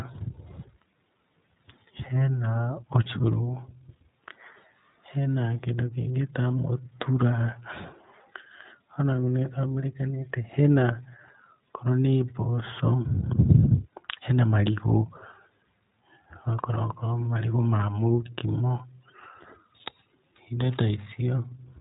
hena ũcũrũ, hena kĩndũ kĩngĩ ta mũtura onaguo nĩũtambũrĩkanĩte, hena okorwo nĩ mboco, hena marigũ, okorwo okorwo marigũ ma mũkimo, indo ta icio.